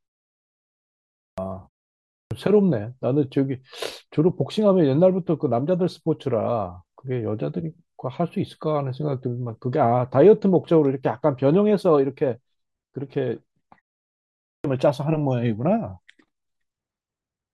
아, 좀 새롭네. 나는 저기 주로 복싱하면 옛날부터 그 남자들 스포츠라 그게 여자들이 그 할수 있을까 하는 생각이 들지만 그게 아, 다이어트 목적으로 이렇게 약간 변형해서 이렇게 그렇게 프로그램을 짜서 하는 모양이구나.